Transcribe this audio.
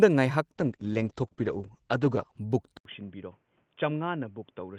ꯉꯥꯢꯍꯥꯛꯇꯪ ꯂꯦꯡꯊꯣꯛꯄꯤꯔꯛꯎ ꯑꯗꯨꯒ ꯕꯨꯛ ꯇꯧꯁꯤꯟꯕꯤꯔꯣ ꯆꯝꯉꯥꯅ ꯕꯨꯛ ꯇꯧꯔꯁꯨ ꯌꯥꯏ꯫